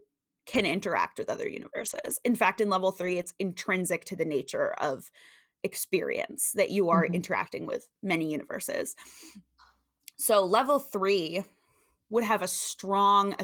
can interact with other universes. In fact, in level three, it's intrinsic to the nature of experience that you are mm-hmm. interacting with many universes. So, level three would have a strong